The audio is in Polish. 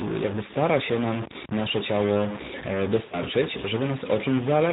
jakby stara się nam nasze ciało e, dostarczyć, żeby nas o czymś